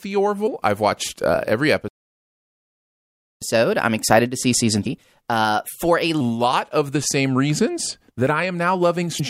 The Orville. I've watched uh, every episode. I'm excited to see season three uh, for a lot of the same reasons that I am now loving Strange